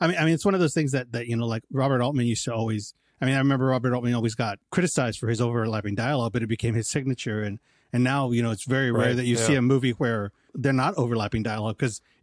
i mean i mean it's one of those things that that you know like robert altman used to always i mean i remember robert altman always got criticized for his overlapping dialogue but it became his signature and and now you know it's very rare right, that you yeah. see a movie where they're not overlapping dialogue because